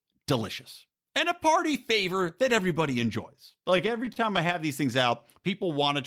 delicious and a party favor that everybody enjoys. Like every time I have these things out, people want to